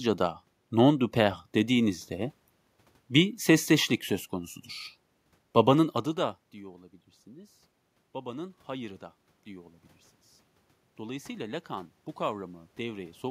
non du père dediğinizde bir sesleşlik söz konusudur. Babanın adı da diyor olabilirsiniz, babanın hayırı da diyor olabilirsiniz. Dolayısıyla Lacan bu kavramı devreye